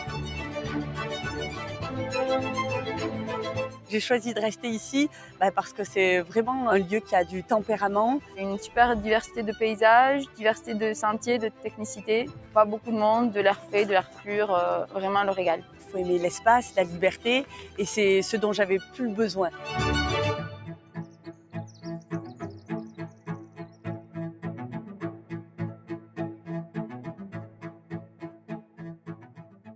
J'ai choisi de rester ici bah, parce que c'est vraiment un lieu qui a du tempérament. Une super diversité de paysages, diversité de sentiers, de technicité. Pas beaucoup de monde, de l'air frais, de l'air pur, euh, vraiment le régal. Il faut aimer l'espace, la liberté et c'est ce dont j'avais plus besoin.